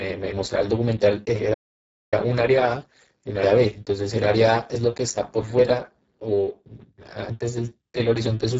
me- me mostraba el documental, era un área A y un área B. Entonces el área A es lo que está por fuera o antes del, del horizonte de